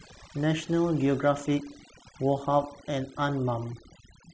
National Geographic Woh Hup and Anmum